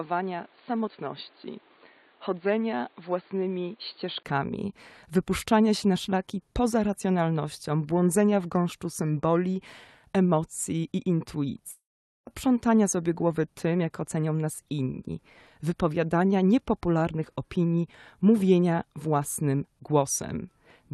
w samotności, chodzenia własnymi ścieżkami, wypuszczania się na szlaki poza racjonalnością, błądzenia w gąszczu symboli, emocji i intuicji, zaprzątania sobie głowy tym, jak ocenią nas inni, wypowiadania niepopularnych opinii, mówienia własnym głosem,